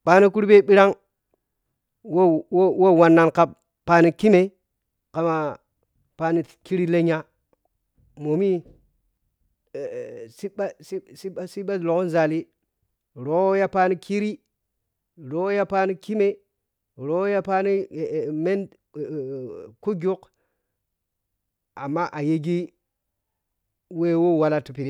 phani kurɓe ɓhrang wowe wanang ka phani khimhe kama phani khiri lenya momi shiha shi shibha lunghonzai rɔ ya phani khiri ray a phani khinhe ro ya phani kujug amma ayigi wo walla ti phiɗii.